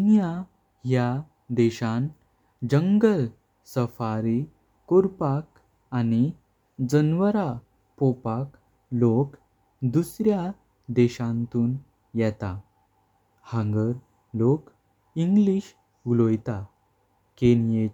Kenya ह्या देशां जंगल सफार करपाक। आनि जान्हवरा पावपाक लोक दुसऱ्या देशांतून येता। हांगर लोक इंग्लिश उलयता केन्याचे